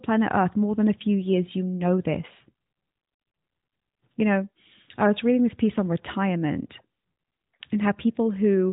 planet Earth more than a few years, you know this. You know, I was reading this piece on retirement and how people who